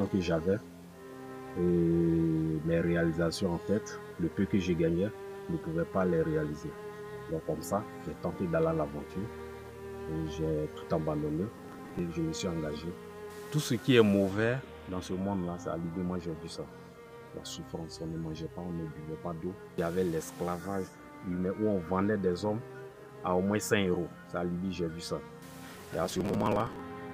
que j'avais et mes réalisations en tête, le peu que j'ai gagné, je ne pouvais pas les réaliser. Donc comme ça, j'ai tenté d'aller à l'aventure et j'ai tout abandonné et je me suis engagé. Tout ce qui est mauvais dans ce monde-là, c'est à l'idée, moi j'ai vu ça. La souffrance, on ne mangeait pas, on ne buvait pas d'eau. Il y avait l'esclavage, mais où on vendait des hommes à au moins 5 euros. Ça, Libye, j'ai vu ça. Et à ce moment-là,